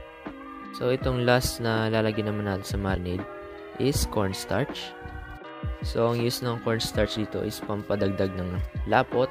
So, itong last na lalagyan naman natin sa marinade is cornstarch. So, ang use ng cornstarch dito is pampadagdag ng lapot